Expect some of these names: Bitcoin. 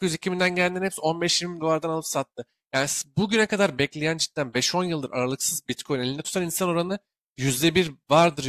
1800-2000'den gelenlerin hepsi 15-20 dolardan alıp sattı. Yani s- bugüne kadar bekleyen cidden 5-10 yıldır aralıksız Bitcoin elinde tutan insan oranı yüzde bir vardır